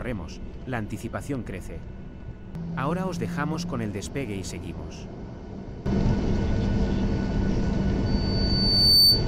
recorremos, la anticipación crece. Ahora os dejamos con el despegue y seguimos.